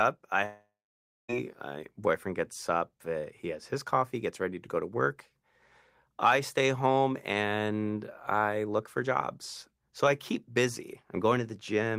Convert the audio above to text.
up, I coffee. My boyfriend gets up, uh, he has his coffee, gets ready to go to work. I stay home and I look for jobs. So I keep busy. I'm going to the gym.